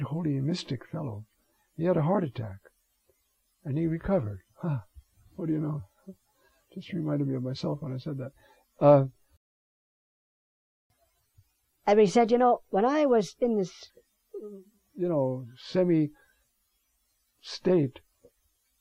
holy mystic fellow. He had a heart attack and he recovered. Huh, what do you know? Just reminded me of myself when I said that. Uh, and he said, you know, when I was in this, you know, semi state,